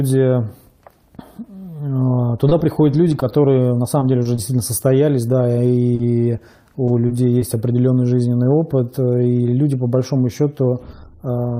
люди а, туда приходят люди, которые на самом деле уже действительно состоялись, да, и у людей есть определенный жизненный опыт, и люди по большому счету